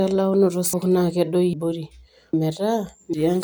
elauinoto sapuk naa kedoyio abori ,ometaa metii